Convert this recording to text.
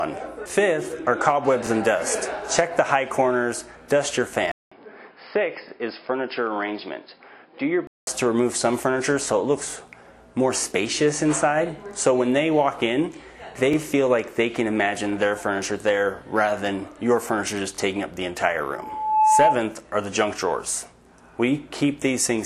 on. Fifth are cobwebs and dust. Check the high corners, dust your fan. Sixth is furniture arrangement. Do your best to remove some furniture so it looks more spacious inside. So when they walk in, they feel like they can imagine their furniture there rather than your furniture just taking up the entire room. Seventh are the junk drawers. We keep these things